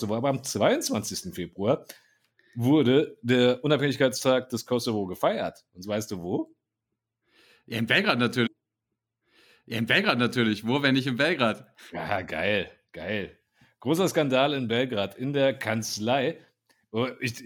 Kosovo. Aber am 22. Februar wurde der Unabhängigkeitstag des Kosovo gefeiert. Und weißt du wo? Ja, in Belgrad natürlich. Wo, wenn nicht in Belgrad? Ja, geil, geil. Großer Skandal in Belgrad. In der Kanzlei Oh, ich,